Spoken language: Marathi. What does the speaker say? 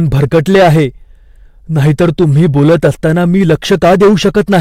मन भरकटले आहे, नाहीतर तुम्ही बोलत असताना मी लक्ष का देऊ शकत